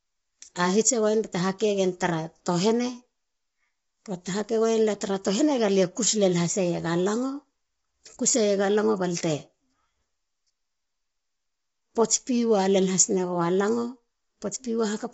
ahits eguen ba te ha ke gen tara tohene. Poata te hakegen tara tohene galia kus len has naga lango balte pots piwa len has nagua lango. Pots piwa hakapa